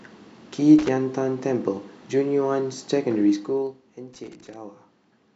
Qi Tian Tan Temple Junyuan Secondary School and Chek Jawa